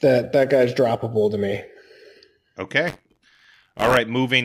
that that guy's droppable to me. Okay. All right, moving